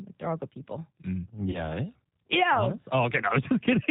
Like they're all good people. Mm. Yeah. Yeah. Honest? Oh, okay. No, I was just kidding.